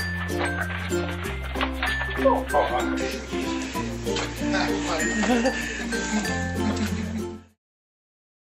Hey!